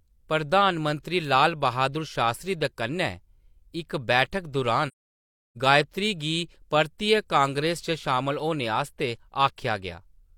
प्रधान मंत्री लाल बहादुर शास्त्री दे कन्नै इक बैठक दुरान, गायत्री गी परतियै कांग्रेस च शामल होने आस्तै आखेआ गेआ।